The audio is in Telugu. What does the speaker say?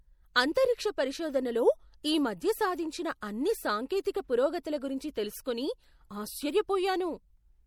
అంతరిక్ష పరిశోధనలో ఈ మధ్య సాధించిన అన్ని సాంకేతిక పురోగతుల గురించి తెలుసుకుని ఆశ్చర్యపోయాను.